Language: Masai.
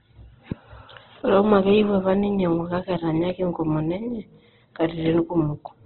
Roma keyieu apa neinyangu kake etanyaki enkomono enye katitin kumok